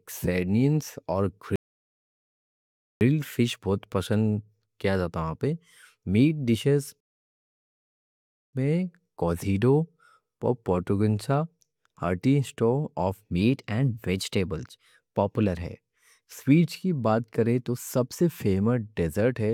سارڈینز اور گرِل فِش بہت پسند کیا جاتا۔ میٹ ڈشز میں کوزیدو پرتگیزا ایک ہارٹی اسٹُو آف میٹ اینڈ ویجٹیبلز پاپولر ہے۔ سویٹ کی بات کرے تو سب سے فیمس ڈیزرٹ